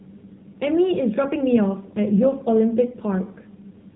Emmy is dropping me off at Youth Olympic Park